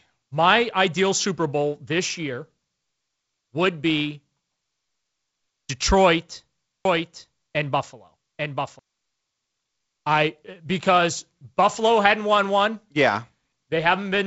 My ideal Super Bowl this year would be Detroit and Buffalo. I because Buffalo hadn't won one. Yeah. They haven't been